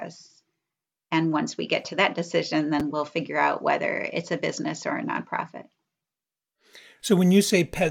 us. And once we get to that decision, then we'll figure out whether it's a business or a nonprofit. So when you say pet